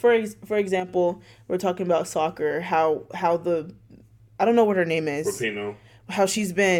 for ex- for example, we're talking about soccer. How how the I don't know what her name is. Rapinoe. How she's been